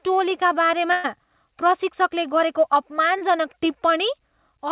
टोलीका बारेमा प्रशिक्षकले गरेको अपमानजनक टिप्पणी